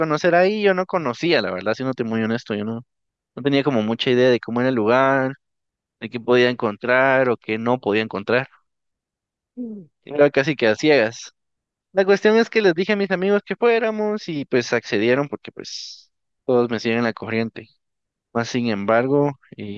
conocer ahí, yo no conocía, la verdad, siéndote muy honesto, yo no, no tenía como mucha idea de cómo era el lugar, de qué podía encontrar o qué no podía encontrar. Mm. Era casi que a ciegas. La cuestión es que les dije a mis amigos que fuéramos y pues accedieron porque pues todos me siguen la corriente. Más sin embargo,